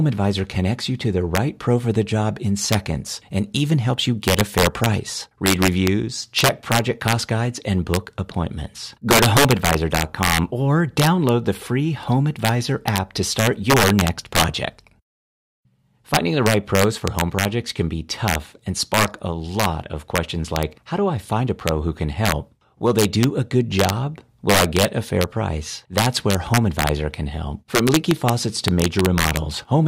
HomeAdvisor connects you to the right pro for the job in seconds and even helps you get a fair price. Read reviews, check project cost guides, and book appointments. Go to homeadvisor.com or download the free HomeAdvisor app to start your next project. Finding the right pros for home projects can be tough and spark a lot of questions like how do I find a pro who can help? Will they do a good job? Will I get a fair price? That's where HomeAdvisor can help. From leaky faucets to major remodels,